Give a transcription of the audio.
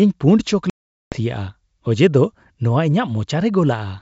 ᱤᱧ ᱯᱩᱸᱲ ᱪᱚᱠᱞᱮᱴ ᱠᱩᱥᱤᱭᱟᱜᱼᱟ ᱚᱡᱮᱫᱚ ᱱᱚᱶᱟ ᱤᱧᱟᱹᱜ ᱢᱚᱪᱟᱨᱮ ᱜᱚᱞᱟᱜᱼᱟ ᱾